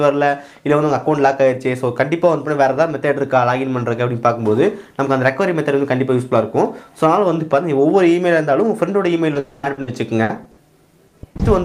வரல இல்லை வந்து உங்கள் அக்கௌண்ட் லாக் ஆயிடுச்சு ஸோ கண்டிப்பாக வந்து வேறு ஏதாவது மெத்தட் இருக்கா லாகின் பண்ணுறது அப்படின்னு பார்க்கும்போது நமக்கு அந்த ரெக்கவரி மெத்தட் வந்து கண்டிப்பாக யூஸ்ஃபுல்லாக இருக்கும் ஸோ அதனால் வந்து பார்த்தீங்கன்னா ஒவ்வொரு இமெயில் இருந்தாலும் உங்கள் ஃப்ரெண்டோட இமெயில் ஆட் பண்ணி வச்சுக்கோங்க இது வந்து